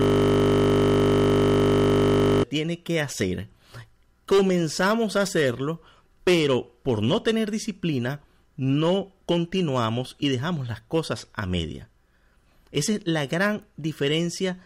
tiene que hacer, comenzamos a hacerlo, pero por no tener disciplina no continuamos y dejamos las cosas a media. Esa es la gran diferencia